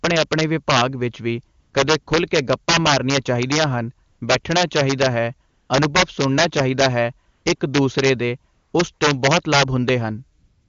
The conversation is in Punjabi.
ਆਪਣੇ ਆਪਣੇ ਵਿਭਾਗ ਵਿੱਚ ਵੀ ਕਦੇ ਖੁੱਲ ਕੇ ਗੱਪਾਂ ਮਾਰਨੀਆਂ ਚਾਹੀਦੀਆਂ ਹਨ, ਬੈਠਣਾ ਚਾਹੀਦਾ ਹੈ, ਅਨੁਭਵ ਸੁਣਨਾ ਚਾਹੀਦਾ ਹੈ ਇੱਕ ਦੂਸਰੇ ਦੇ ਉਸ ਤੋਂ ਬਹੁਤ ਲਾਭ ਹੁੰਦੇ ਹਨ।